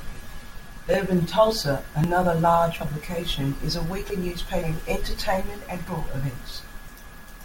"Urban Tulsa", another large publication, is a weekly newspaper covering entertainment and cultural events.